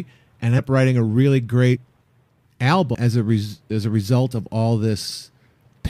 and up writing a really great album as a res- as a result of all this